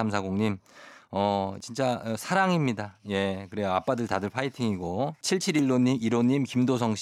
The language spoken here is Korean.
2340님. 어, 진짜 어, 사랑입니다. 예. 그래요. 아빠들 다들 파이팅이고. 7715님, 1호님, 김도성